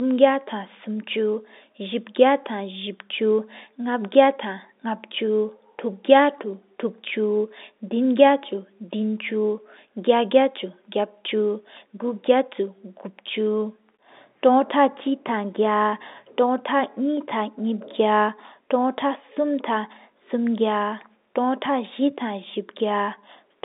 སུམ་བརྒྱ་ཐང་སུམ་བཅུ། ཟེབ་བརྒྱ་ཐང་ཟེབ་བཅུ། ནག་ཐང་ནག་བཅུ། ཐུག་བརྒྱ་ཏང་ཐུག་བཅུ། ལྡན་བརྒྱ་དང་དིན་བཅུ། བརྒྱ་དགེ་ཐང་གེབ་བཅུ། གུ་བརྒྱ་ཐང་གུབ་བཅུ། ཐོང་ཐག་ཐང་བཅུ། ཐང་ཐག་ནེ་ཐང་ཉེ་ཟུ། ཐོང་ཐག་སུམ་ཐང་སུམ་བཅུ། ཐོང་ཐག་ཟེ་ཐང་ཟེབ་བཅུ།